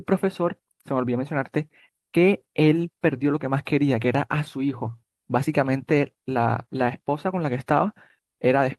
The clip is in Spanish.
profesor, se me olvidó mencionarte, que él perdió lo que más quería, que era a su hijo. Básicamente, la, la esposa con la que estaba era de